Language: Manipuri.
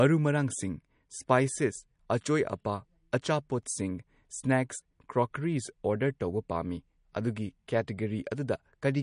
ꯃꯔꯨ ꯃꯔꯥꯡꯁꯤꯡ ꯁ꯭ꯄꯥꯏꯁꯦꯁ ꯑꯆꯣꯏ ꯑꯄꯥ ꯑꯆꯥꯄꯣꯠꯁꯤꯡ ꯁ꯭ꯅꯦꯛꯁ ꯀ꯭ꯔꯣꯀꯔꯤꯁ ꯑꯣꯔꯗꯔ ꯇꯧꯕ ꯄꯥꯝꯃꯤ ꯑꯗꯨꯒꯤ ꯀꯦꯇꯤꯒꯣꯔꯤ ꯑꯗꯨꯗ ꯀꯔꯤ